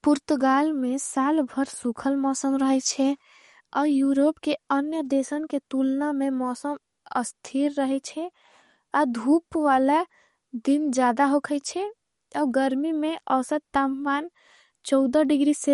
पुर्तुगाल में साल भर सुखल मौसम रहा है और यूरोप के। अन्य देशन के तुलना में मौसम अस्थीर रहा है धूप वाला। दिन ज़्यादा होगा है और गर्मी में असथ तामपान डिग्री।